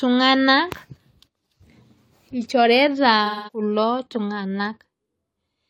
tunganak ilchoreta kulo tunganak.